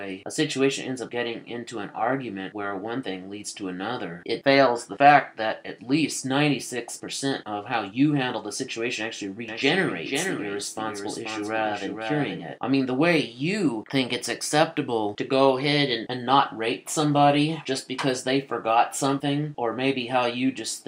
way. A situation ends up getting into an argument where one thing leads to another. It fails the fact that at least 96% of how you handle the situation actually regenerates the irresponsible issue rather than curing it. I mean, the way you think it's acceptable to go ahead and, and not rate somebody just because they forgot something, or maybe how you just